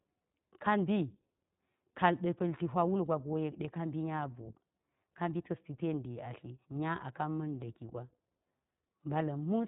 ka mbi kaalɗa̱ pa̱lti hwa wul gwa go yek ɗe kaa mbi nya boo ka mbi ta̱sti ten dii atli nya kan manda̱ki gwa. Mbala̱n mus